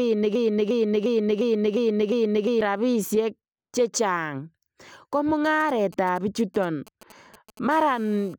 rabinik rabishek chechang, komungaretab bichuton maran